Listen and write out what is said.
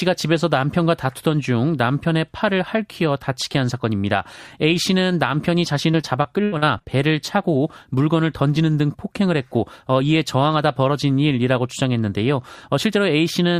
씨가 집에서 남편과 다투던 중 남편의 팔을 할퀴어 다치게 한 사건입니다. A 씨는 남편이 자신을 잡아 끌거나 배를 차고 물건을 던지는 등 폭행을 했고 어, 이에 저항하다 벌어진 일이라고 주장했는데요. 어, 실제로 A 씨는